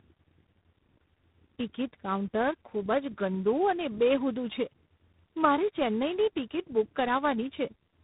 Ticket counter ખૂબ જ ગંદુ અને બેહુદુ છે. મારે ચેન્નઈની ટિકિટ બુક કરાવવાની છે,